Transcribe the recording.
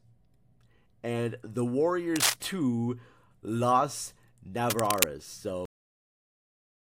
and the Warriors 2 Los Navarras. So,